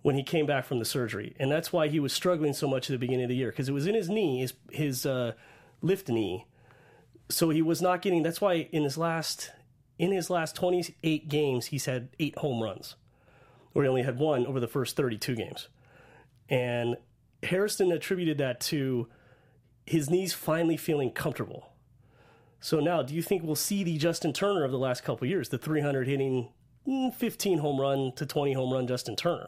when he came back from the surgery, and that's why he was struggling so much at the beginning of the year because it was in his knee, his his uh, lift knee. So he was not getting. That's why in his last in his last 28 games, he's had eight home runs, where he only had one over the first 32 games. And Hairston attributed that to his knees finally feeling comfortable. So now, do you think we'll see the Justin Turner of the last couple years, the 300 hitting, mm, 15 home run to 20 home run Justin Turner?